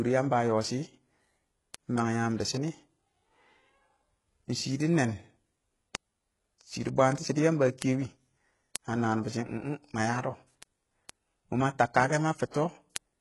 wʊriɪng yamba a yo shɪ ing mang yaam dɪ shonɪ ɪng shɪ dɪ nen, shɪ dɪ bwaantɔ shɪdo yamba a kɛ wɪ, a naan bɪ shɪ ʊmm ʊmm, nama yədɔ, mʊ ma tab kakɛ ma fɪcchɔ